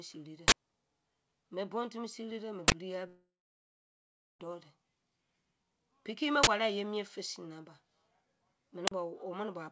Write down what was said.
seri de me bonu timi seri de me bro do de peki me ware iye mien fe sin bo me o mene ba